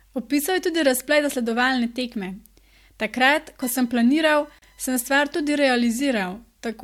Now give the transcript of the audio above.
Opisal je tudi razplet zasledovalne tekme: ''Takrat, ko sem planiral, sem stvar tudi realiziral, tako